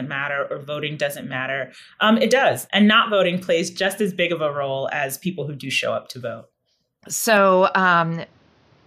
matter or voting doesn't matter, um, it does. And not voting plays just as big of a role as people who do show up to vote. So um,